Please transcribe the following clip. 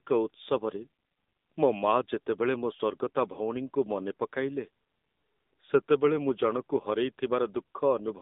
ଉତ୍ସବରେ ମୋ ମାଆ ଯେତେବେଳେ ମୋ ସ୍ୱର୍ଗତା ଭଉଣୀଙ୍କୁ ମନେ ପକାଇଲେ, ସେତେବେଳେ ମୁଁ ଜଣକୁ ହରେଇଥିବାର ଦୁଃଖ ଅନୁଭବ